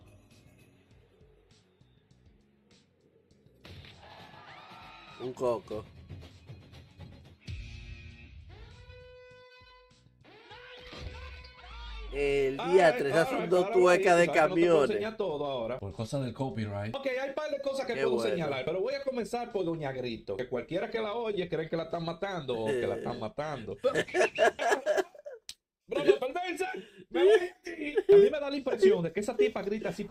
Un coco. El ah, día 3 haciendo de camiones. todo ahora. Por cosas del copyright. Ok, hay un par de cosas que puedo señalar, pero voy a comenzar por Doña Grito. Que cualquiera que la oye cree que la están matando o que la están matando. Brother, a mí me da la impresión de que esa tipa grita así